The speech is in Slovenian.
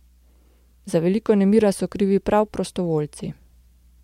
Za veliko nemira so krivi prav prostovoljci.